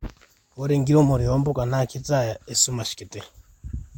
ore enkiremore o mbuka naa kitaa esumash kiti